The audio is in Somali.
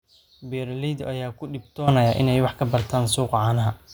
Beeralayda ayaa ku dhibtoonaya inay wax ka bartaan suuqa caanaha.